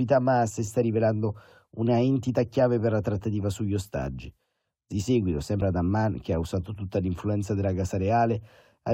Hamas e si sta rivelando una entità chiave per la trattativa sugli ostaggi. Di seguito, sempre ad Amman, che ha usato tutta l'influenza della Casa Reale, ha